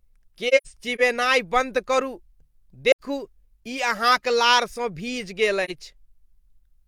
केश चिबेनाइ बन्द करू। देखू, ई अहाँक लारसँ भीज गेल अछि।